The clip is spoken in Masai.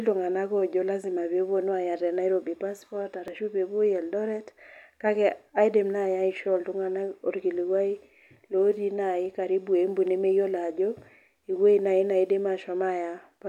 iltunganak oojo lasima pee epuonu aya te nairobi passport, ashu pee epuoi eldoret. Kake aidim naaji aishoo iltunganak orkilikuai lotii naaji karibu embu lemeyiolo ajo ewueji nemepuonu aya